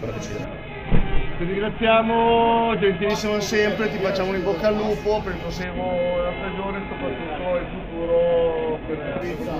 ancora decidere. Ti ringraziamo, gentilissimo come sempre, ti facciamo un in bocca al lupo per il prossimo della stagione e soprattutto il futuro